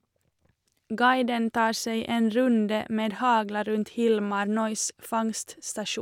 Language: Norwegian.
Guiden tar seg en runde med hagla rundt Hilmar Nøis' fangststasjon.